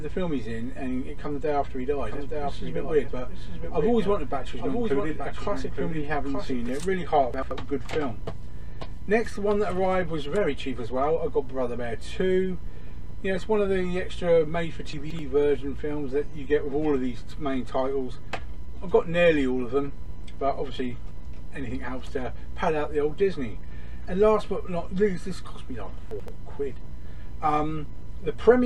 the film he's in and it comes the day after he died? this is a bit weird, but I've always wanted Batteries Not Included, a classic film we haven't seen yet, really heartfelt, good film. Next one that arrived was very cheap as well. I got Brother Bear 2. Yeah, it's one of the extra made-for-TV version films that you get with all of these main titles. I've got nearly all of them, but obviously anything helps to pad out the old Disney. And last but not least, this cost me like four quid. Um, the Premier